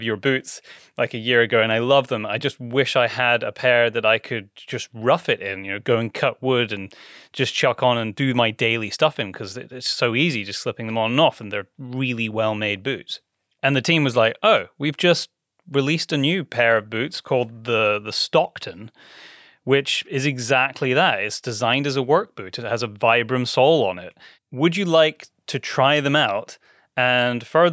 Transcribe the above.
your boots like a year ago, and I love them. I just wish I had a pair that I could just rough it in, you know, go and cut wood and just chuck on and do my daily stuff in because it's so easy just slipping them on and off, and they're really well made boots. And the team was like, oh, we've just released a new pair of boots called the the Stockton which is exactly that. It's designed as a work boot. It has a Vibram sole on it. Would you like to try them out? And